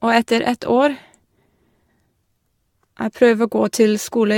Og etter ett år jeg prøve å gå til skole